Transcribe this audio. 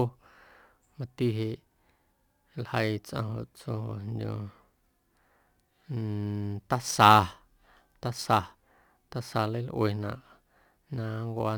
mati jeꞌ nljeii tsꞌaⁿ joꞌ tsuu joꞌjndyu taza, taza, taza nleilꞌuenaꞌ na nncwa